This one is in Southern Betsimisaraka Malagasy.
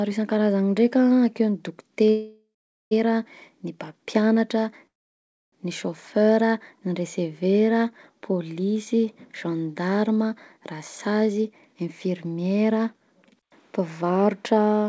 isan-karazany ndraika: akeo ny dokotera, ny mpampianatra, ny chauffer a, ny receveur a, pôlisy, gendarma, rasazy, infirmiera, mpivaotra,